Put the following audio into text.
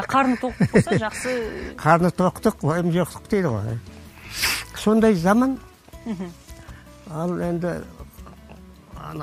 қарны тоқ болса жақсы қарны тоқтық ойым жоқтық дейді ғой сондай заман ал енді ана